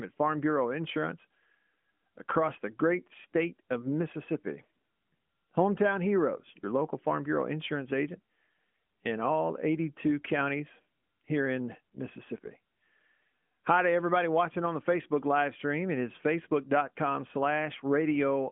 at Farm Bureau Insurance across the great state of Mississippi. Hometown Heroes, your local Farm Bureau insurance agent in all 82 counties here in Mississippi. Hi to everybody watching on the Facebook live stream. It is facebook.com slash Radio